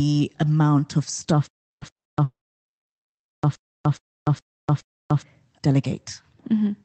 the amount of stuff delegate. Mm-hmm.